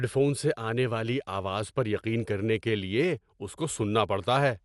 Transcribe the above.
Phone سے آنے والی آواز پر یقین کرنے کے لیے اس کو سننا پڑتا ہے۔